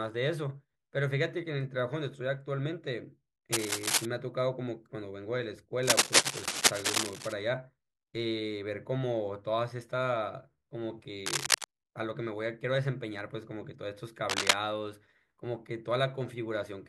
más de eso. Pero fíjate que en el trabajo donde estoy actualmente eh, sí me ha tocado como que cuando vengo de la escuela, porque pues salgo y me voy para allá, eh, ver como todas estas, como que a lo que me voy a, quiero desempeñar, pues como que todos estos cableados, como que toda la configuración que